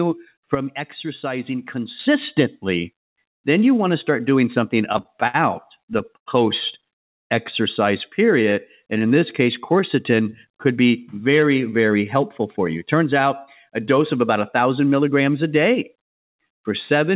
you from exercising consistently, then you want to start doing something about the post exercise period. And in this case, quercetin could be very, very helpful for you. It turns out a dose of about 1,000 milligrams a day for seven